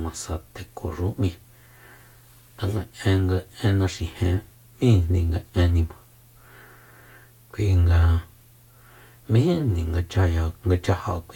masateko xu m'íre tanga en- en naxijen m'íjni nga en nima kuinga mejíjni nga chaya nga chaja kui